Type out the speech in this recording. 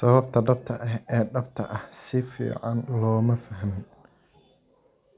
Sababta dhabta ah ee dhabta ah si fiican looma fahmin.